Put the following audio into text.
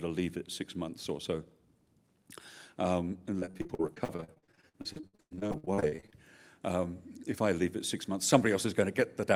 leave it six months or so um, and let people recover. And I said, no way. Um, if I leave it six months, somebody else is going to get the